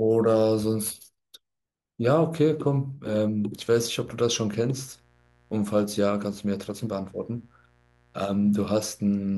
oder sonst. Ja, okay, komm. Ähm, ich weiß nicht, ob du das schon kennst. Und falls ja, kannst du mir ja trotzdem beantworten. Ähm, du hast einen,